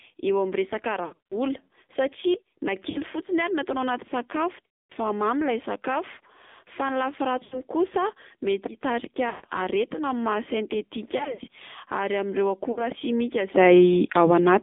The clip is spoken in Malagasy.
eo amin'ny resaka ara-bola satria na kely fotsiny ara ny ataonao ao anaty sakafo efa mamy ilay sakafo, fa ny lafy ratsiny kosa mety hitarika aretina amin'ny maha sentetika azy ary amin'ireo akora simika izay ao anatiny.